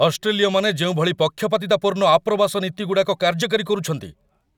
ଅଷ୍ଟ୍ରେଲୀୟମାନେ ଯେଉଁଭଳି ପକ୍ଷପାତିତାପୂର୍ଣ୍ଣ ଆପ୍ରବାସ ନୀତିଗୁଡ଼ାକ କାର୍ଯ୍ୟକାରୀ କରୁଛନ୍ତି,